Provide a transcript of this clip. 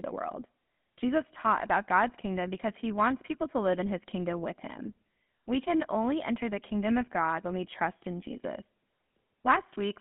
the world. Jesus taught about God's kingdom because he wants people to live in his kingdom with him. We can only enter the kingdom of God when we trust in Jesus. Last week,